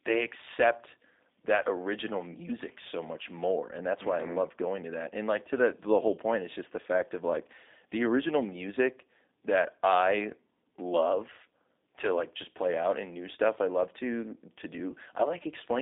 they accept that original music so much more and that's why mm-hmm. i love going to that and like to the, the whole point is just the fact of like the original music that i love to like just play out and new stuff i love to to do i like